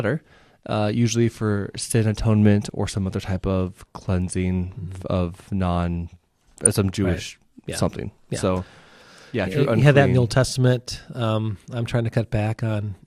uh, usually for sin atonement or some other type of cleansing mm-hmm. of non, uh, some Jewish right. yeah. something. Yeah. So yeah, you unclean. had that in the Old Testament. Um, I'm trying to cut back on